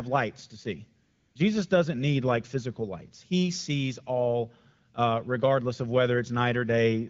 lights to see. Jesus doesn't need like physical lights. He sees all, uh, regardless of whether it's night or day,